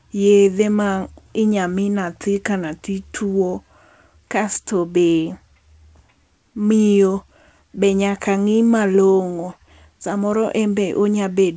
yedhe ma inya mi nyathi ka nyathi tuo. Kasto be miyobe nyaka ng'i malongo. Samoro enbe onyabedo